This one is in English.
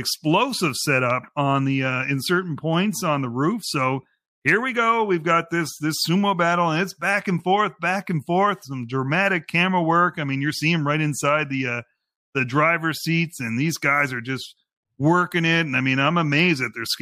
explosives set up on the uh, in certain points on the roof so here we go we've got this this sumo battle and it's back and forth back and forth some dramatic camera work i mean you're seeing right inside the uh the driver's seats and these guys are just working it. And I mean, I'm amazed at their